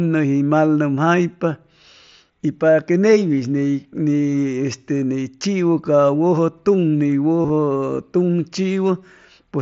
nuji mal numjaypa y para que neywin nis ni chiwaca wuju tun y wuju tun chiwu pues